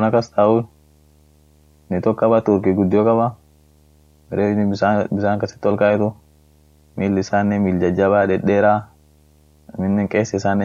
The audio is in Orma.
kas tauf woni tok kaba turki gudio kaba bareinin bissan kasit olkaetu mil isanen mil jajaba dedera aminen qees isanen